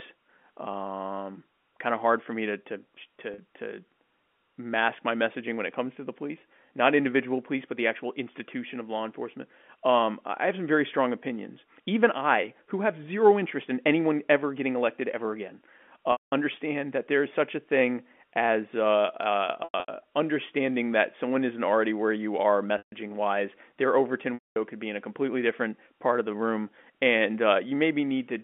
Um, kind of hard for me to, to to to mask my messaging when it comes to the police, not individual police, but the actual institution of law enforcement. Um, I have some very strong opinions. Even I, who have zero interest in anyone ever getting elected ever again, uh, understand that there is such a thing as uh, uh, uh understanding that someone isn't already where you are messaging wise. Their Overton window could be in a completely different part of the room, and uh, you maybe need to